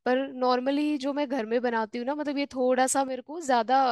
पर नॉर्मली जो मैं घर में बनाती हूँ ना मतलब ये थोड़ा सा मेरे को ज्यादा